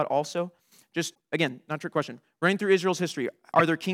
also? Just Again, not trick question. Running through Israel's history, are their kings